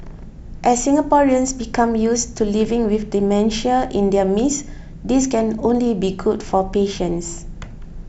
as Singaporeans become used to living with dementia in their midst this can only be good for patients